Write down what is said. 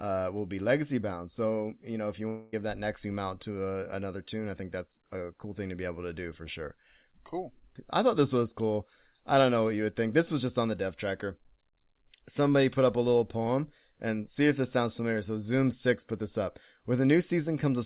uh, will be legacy bound. So, you know, if you give that next zoom out to a, uh, another tune, I think that's a cool thing to be able to do for sure. Cool. I thought this was cool. I don't know what you would think. This was just on the dev tracker. Somebody put up a little poem and see if this sounds familiar. So Zoom 6 put this up. With a new season comes a